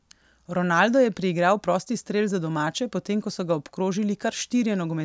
Ronaldo je priigral prosti strel za domače, potem ko so ga obkrožili kar štirje